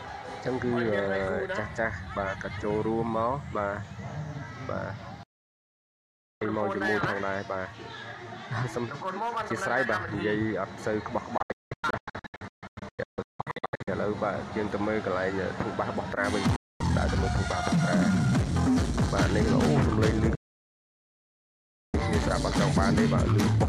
កចឹងគឺចាស់ចាស់បាទក៏ចូលរួមមកបាទបាទអីមកជាមួយផងដែរបាទសំជាស្រ័យបាទនិយាយអត់សូវក្បោះក្បាយទេបាទវាសូវក្បោះក្បាយទេឥឡូវបាទជាងទៅមើលកន្លែងធូបាសបោះត្រាវិញដើរទៅមើលធូបាសបោះត្រាបាទនេះអូសំឡេងលឺយគ្នាស្រាប់អត់ចង់បានទេបាទលឺ